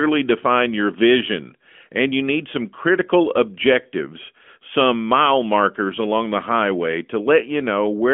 define your vision. And you need some critical objectives, some mile markers along the highway to let you know where